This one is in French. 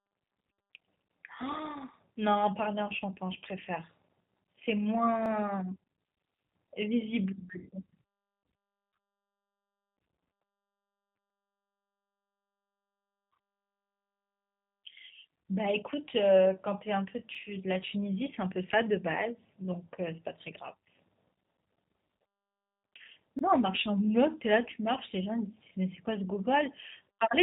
Oh, non, parler en chantant, je préfère. C'est moins visible. Bah écoute, euh, quand t'es un peu tu- de la Tunisie, c'est un peu ça de base, donc euh, c'est pas très grave. Non, marcher en bloc, t'es là, tu marches, les gens ils disent mais c'est quoi ce gogol? Parler,